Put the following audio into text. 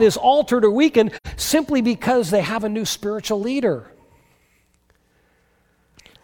is altered or weakened simply because they have a new spiritual leader.